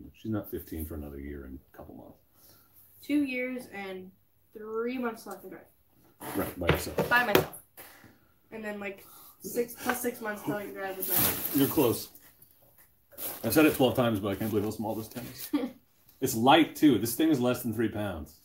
She's not 15 for another year and a couple months. Two years and three months left to drive Right, by yourself. by myself, and then like six plus six months till you drive with me. You're close. I've said it 12 times, but I can't believe how small this thing is. it's light, too. This thing is less than three pounds.